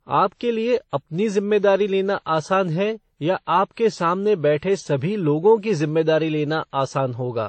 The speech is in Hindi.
आपके लिए अपनी ज़िम्मेदारी लेना आसान है या आपके सामने बैठे सभी लोगों की ज़िम्मेदारी लेना आसान होगा?